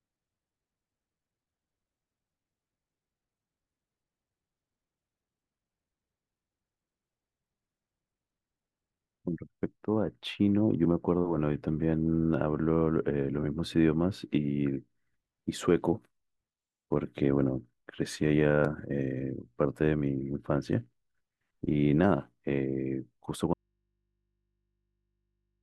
Con respecto a chino, yo me acuerdo, bueno, yo también hablo eh, los mismos idiomas y, y sueco, porque, bueno, crecí allá eh, parte de mi infancia. Y nada, eh, justo cuando no